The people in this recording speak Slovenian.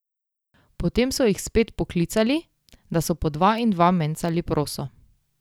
Potem so jih spet poklicali, da so po dva in dva mencali proso.